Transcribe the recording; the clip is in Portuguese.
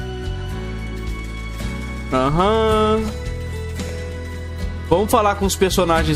Aham. Uhum. Vamos falar com os personagens